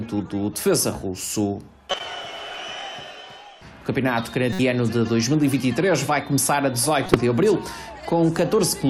do defesa russo o campeonato canadiano de 2023 vai começar a 18 de abril, com 14